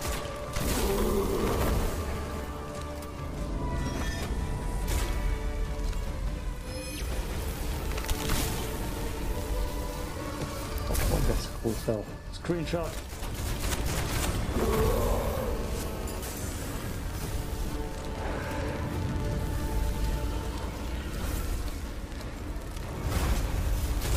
full cell. Screenshot.